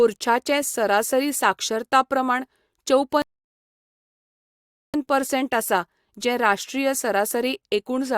ओरछाचें सरासरी साक्षरता प्रमाण चौपन परसेंट आसा, जें राष्ट्रीय सरासरी एकुणसाठ.